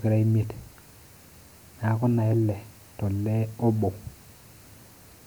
pokira imiet neeku taa ile tolee obo